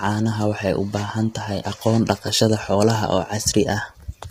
caanaha waxay u baahan tahay aqoon dhaqashada xoolaha oo casri ah.